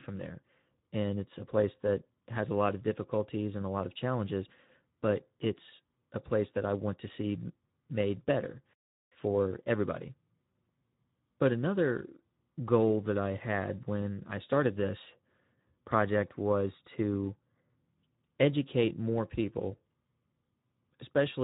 from there. And it's a place that has a lot of difficulties and a lot of challenges, but it's a place that I want to see made better for everybody. But another goal that I had when I started this project was to educate more people, especially